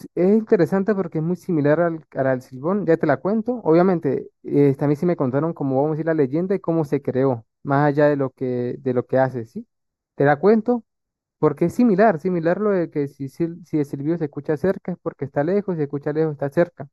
Es interesante porque es muy similar al, al, al Silbón, ya te la cuento. Obviamente, eh, también sí me contaron cómo vamos a decir la leyenda y cómo se creó, más allá de lo que, de lo que hace, ¿sí? Te la cuento porque es similar, similar lo de que si, sil- si el silbido se escucha cerca es porque está lejos, si se escucha lejos está cerca.